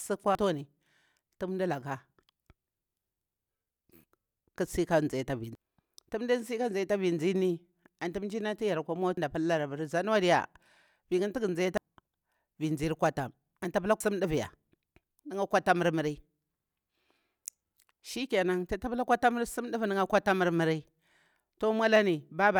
sukwani tun mdalaka khasi kazi ata vir zinni antu inji natu yaru akwa motanni pulani zanwa diya viyinni tuga zai atan virzi kwatam antu ta pula sum ɗavuya na'nya kwatamur muri shi kenan tuta pula kwatamur sim ɗuva na'nya mri to maulani babani